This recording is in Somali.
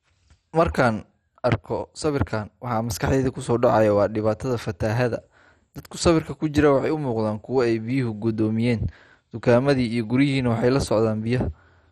Marka aan arko sawirkan, waxa maskaxdayda ku soo dhacaya waa dhibaatada fatahaadda. Dadka sawirka ku jira waxay u muuqdaan kuwo ay biyuhu go'doomiyeen, dukaamadii iyo guryihiina waxay la socdaan biyo.